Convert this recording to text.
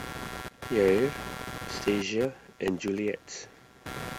Yair Stasia and Juliet